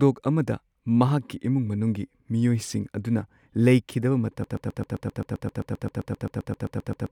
ꯑꯃꯗ ꯃꯍꯥꯛꯀꯤ ꯏꯃꯨꯡ ꯃꯅꯨꯡꯒꯤ ꯃꯤꯑꯣꯏꯁꯤꯡ ꯑꯗꯨꯅ ꯂꯩꯈꯤꯗꯕ ꯃꯇꯝꯗ